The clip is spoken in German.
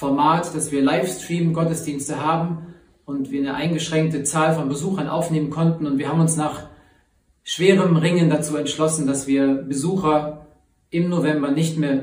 Format, dass wir Livestream-Gottesdienste haben und wir eine eingeschränkte Zahl von Besuchern aufnehmen konnten. Und wir haben uns nach schwerem Ringen dazu entschlossen, dass wir Besucher im November nicht mehr